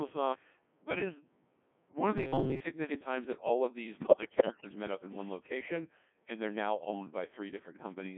song, but it is one of the only significant times that all of these Muppet characters met up in one location, and they're now all owned by three different companies.